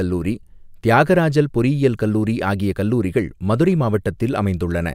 கல்லூரி தியாகராஜல் பொறியியல் கல்லூரி ஆகிய கல்லூரிகள் மதுரை மாவட்டத்தில் அமைந்துள்ளன.